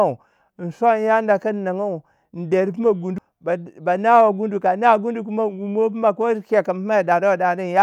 in son yanda ki yin ningu in der pima gundu ba- ba na gundu. Ka na gundu kuma in wumuwai pima ko in chekin kin fimei dandani in ya